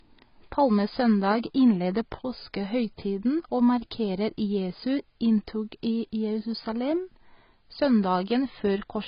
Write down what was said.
Palmesøndag innleder påskehøytiden og markerer Jesu inntog i Jerusalem søndagen før